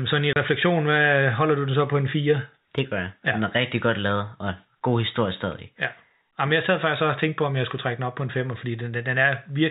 sådan i refleksion, hvad holder du det så på en 4? Det gør jeg. Ja. Den er rigtig godt lavet, og god historie stadig. Ja. Jamen, jeg sad faktisk også og tænkte på, om jeg skulle trække den op på en 5, fordi den, den, den er virkelig,